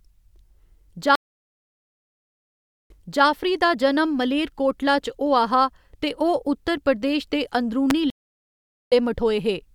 जाफरी दा जनम मालेरकोटला च होआ हा ते ओह्‌‌ उत्तर प्रदेश दे अंदरूनी पले मठोए हे।